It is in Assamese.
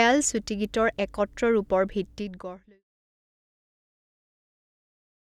চুটি গীতৰ একত্ৰ ৰূপৰ ভিত্তিত গঢ় লৈ উঠিছে; খয়াল গীত এটাক বন্দীশ